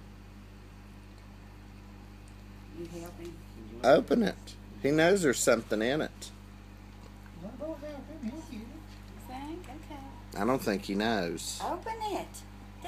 You Open it. He knows there's something in it. I don't think he knows. Open it.